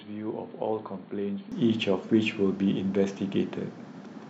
view of all complaints each of which will be investigated